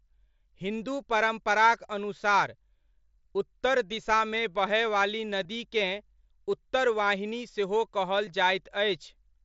हिन्दू परम्पराक अनुसार, उत्तर दिशामे बहय वाली नदीकेँ उत्तरवाहिनी सेहो कहल जाइत अछि।